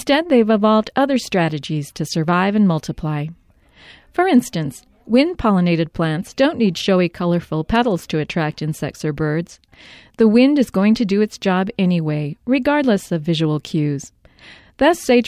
Instead, they've evolved other strategies to survive and multiply. For instance, Wind pollinated plants don't need showy, colorful petals to attract insects or birds. The wind is going to do its job anyway, regardless of visual cues. Thus,